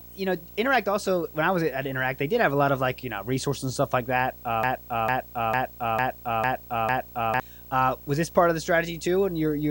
you know Interac also when I was at Interac they did have a lot of like you know resources and stuff like that um, Uh, was this part of the strategy too? And you're you're